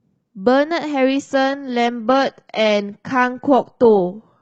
Bernard Harrison Lambert and Kan Kwok Toh